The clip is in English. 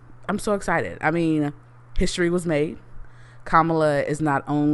I'm so excited. I mean, history was made. Kamala is not